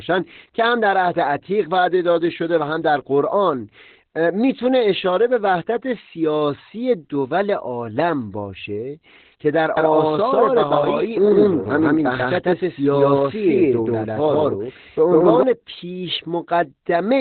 باشند که هم در عهد عتیق وعده داده شده و هم در قرآن میتونه اشاره به وحدت سیاسی دول عالم باشه که در آثار بهایی اون رو همین وحدت سیاسی دولت ها رو به عنوان پیش مقدمه